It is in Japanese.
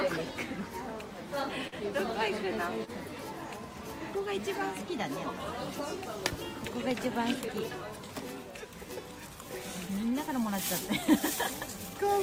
イム。どこ行くの？ここが一番好きだね。ここが一番好き。からもらっちゃって可愛